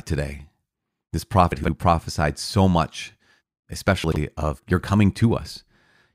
today, this prophet who prophesied so much, especially of your coming to us.